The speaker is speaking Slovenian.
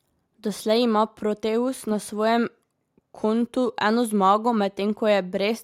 Doslej ima Proteus na svojem kontu eno zmago, medtem ko je Brest